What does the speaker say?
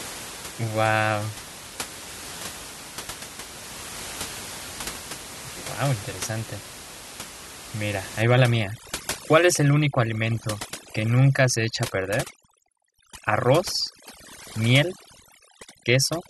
Wow, wow, interesante. Mira, ahí va la mía. ¿Cuál es el único alimento que nunca se echa a perder? ¿Arroz, miel, queso